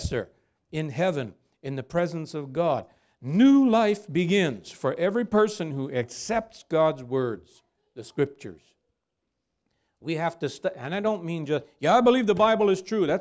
in heaven, in the presence of God. New life begins for every person who accepts God's words, the scriptures. We have to, and I don't mean just, yeah, I believe the Bible is true. That's